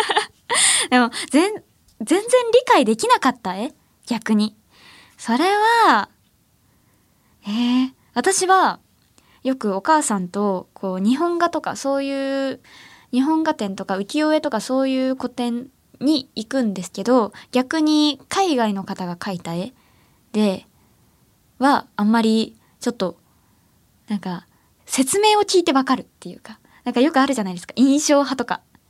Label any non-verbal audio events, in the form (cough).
(laughs) でも、全、全然理解できなかったえ逆に。それは、えー、私は、よくお母さんと、こう、日本画とか、そういう、日本画展とか浮世絵とかそういう古典に行くんですけど、逆に海外の方が描いた絵で、は、あんまり、ちょっと、なんか、説明を聞いてわかるっていうか、なんかよくあるじゃないですか。印象派とか。